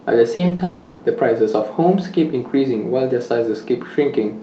at the same the prices of homes keep increasing while their sizes keep shrinking